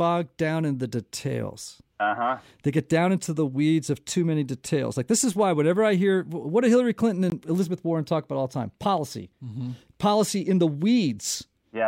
bogged down in the details. Uh-huh. They get down into the weeds of too many details. Like this is why whenever I hear what do Hillary Clinton and Elizabeth Warren talk about all the time? Policy. Mm-hmm. Policy in the weeds. Yeah.